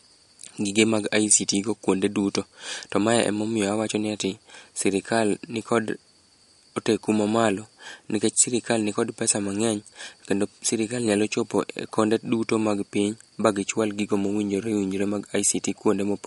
gige mag ICT go kwonde duto. To mae emomiyo awacho ni sirikal nikod teko mamalo nikech sirikal nikod pesa mang'eny, kendo sirikal nyalo chopo e konde duto mag piny ba gichwal gigo mowinjore owinjore mag ICT kwonde